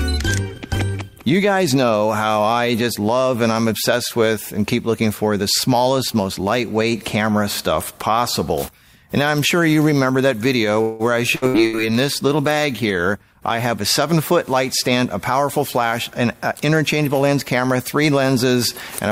You guys know how I just love and I'm obsessed with and keep looking for the smallest, most lightweight camera stuff possible. And I'm sure you remember that video where I showed you in this little bag here, I have a seven foot light stand, a powerful flash, an uh, interchangeable lens camera, three lenses, and a